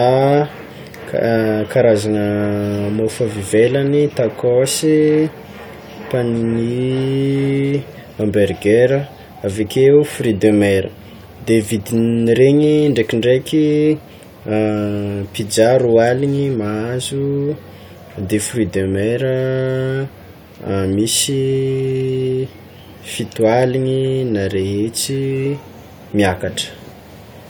karazagna môfo avy ivelany, tacosy, panini, hamburger avekeo gfruit de mer de vidin'iregny ndraikindraiky pizza roa aligny mahazo, de fruit de mer misy fito aligny na ray hetsy miakatra.